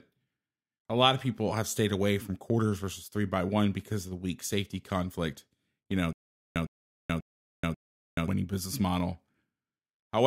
a lot of people have stayed away from quarters versus three by one because of the weak safety conflict. You know, winning business model.